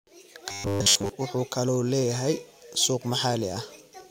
Kaabashka wuxuu kaloo leeyahay suuq maxalli ah.